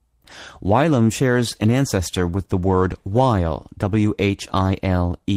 Whilom shares an ancestor with the word while, W H I L